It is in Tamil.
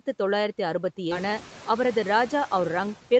தொள்ளாயிரத்து அறுபத்து வெளியான அவரது ராஜா அவுர் ரங்க்